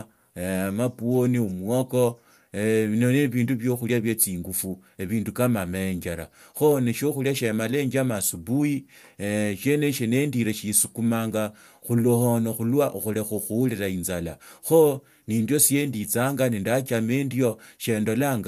amapwoni omuoko nibu bindu biokhulia bie tsingufu. Ebindu kama amaenjele kho nashiokholia shie omala enjama asubuhi shiena hishio nandila shiisukumanga luhona khulwa okhulekha khuurila inzala khu nindia se nditsnga na ndeechama endio sheendolanga